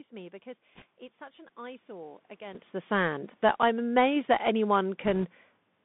me because it's such an eyesore against the sand that I'm amazed that anyone can